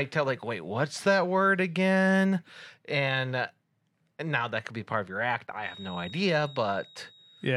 tell like, wait, what's that word again? And, uh, now that could be part of your act. I have no idea, but